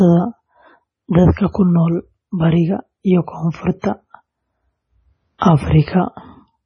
dadka ku nool bariga iyo koonfurta wadanka,